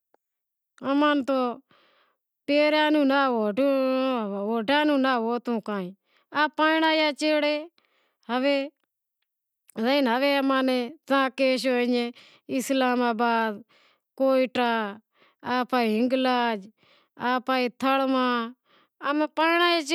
ماں نی تو پہریاں نو ناں اوڈھایا نو ناں ہوتو ماں نی تو شہر بھی کائیں